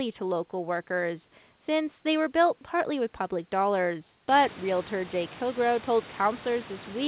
to local workers, since they were built partly with public dollars. But realtor Jay Kilgrew told councilors this